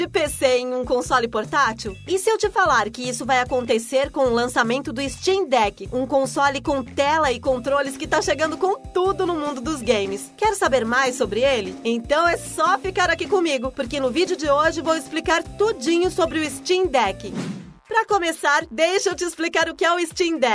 PC em um console portátil? E se eu te falar que isso vai acontecer com o lançamento do Steam Deck, um console com tela e controles que tá chegando com tudo no mundo dos games? Quer saber mais sobre ele? Então é só ficar aqui comigo, porque no vídeo de hoje vou explicar tudinho sobre o Steam Deck. Para começar, deixa eu te explicar o que é o Steam